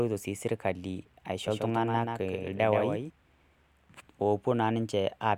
keloito sii sirkali aisho iltung'ana ildawai, oopuo naaa ninye apik